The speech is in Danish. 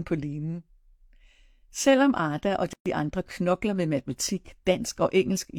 på linen. Selvom Arda og de andre knokler med matematik, dansk og engelsk